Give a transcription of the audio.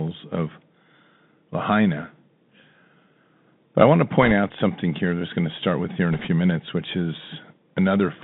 of Lahaina. But I want to point out something here that's going to start with here in a few minutes, which is another